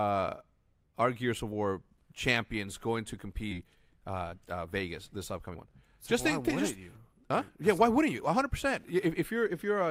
uh, our Gears of War champions going to compete uh, uh, Vegas this upcoming one. So just think, think just, you? Huh? Yeah, why wouldn't you? 100%. If, if you're if you're a,